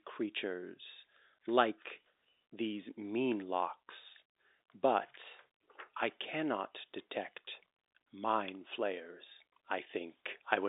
creatures like these meenlocks, but I cannot detect mind flayers. I think I would